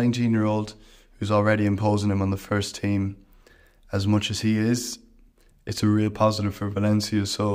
19 year old who's already imposing him on the first team as much as he is, it's a real positive for Valencia. So